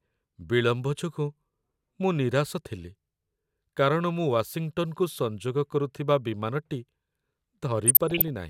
ବିଳମ୍ବ ଯୋଗୁଁ ମୁଁ ନିରାଶ ଥିଲି କାରଣ ମୁଁ ୱାଶିଂଟନ୍‌କୁ ସଂଯୋଗ କରୁଥିବା ବିମାନଟି ଧରିପାରିଲି ନାହିଁ।